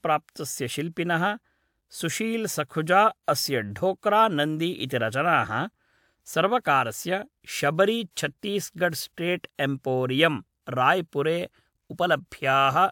प्राप्तस्य शिल्पिनः सुशील सखुजा अस्य ढोकरा नन्दी इति रचनाः सर्वकारस्य शबरीछत्तीसगढ़स्टेट् एम्पोरियम् रायपुरे उपलभ्याः